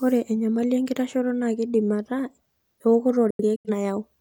Ore enyamali enkitashoto naa keidim ataa ewokoto olkeek nayau.